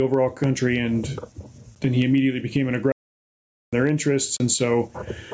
overall country, and then he immediately became an aggressor their interests, and so